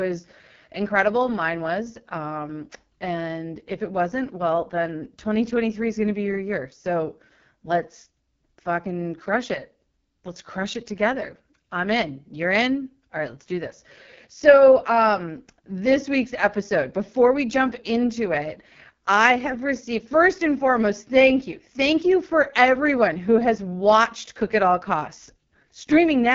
was incredible. Mine was. Um, and if it wasn't, well, then 2023 is going to be your year. So let's fucking crush it. Let's crush it together. I'm in. You're in. All right, let's do this. So, um, this week's episode, before we jump into it, I have received, first and foremost, thank you. Thank you for everyone who has watched Cook at All Costs, streaming